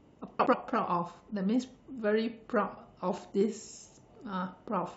uh proud proud of that means very proud of this uh proud